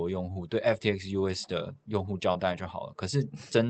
用户对 f t x u s 的用户交代就好了。可是，真